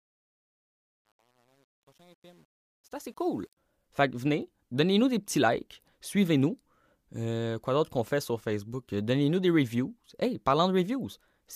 combat des shots, la bande-annonce du prochain film. C'est assez cool. Fait que venez, donnez-nous des petits likes, suivez-nous. Euh, quoi d'autre qu'on fait sur Facebook? Donnez-nous des reviews. Hey, parlant de reviews, si